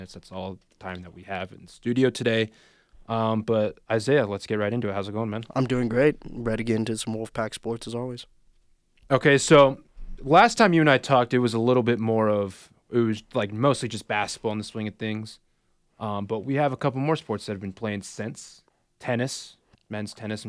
minutes. That's all the time that we have in the studio today. Um, but Isaiah, let's get right into it. How's it going, man? I'm doing great. Ready to get into some Wolfpack sports as always. Okay, so last time you and I talked, it was a little bit more of it was like mostly just basketball and the swing of things. Um, but we have a couple more sports that have been playing since tennis, men's tennis and